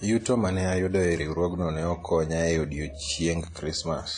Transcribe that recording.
yuto mane ayudo e riwruogno ne okonya e odiochieng krismas